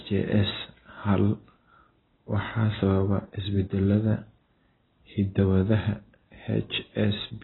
(SJS hal) waxaa sababa isbeddellada hidda-wadaha HSPG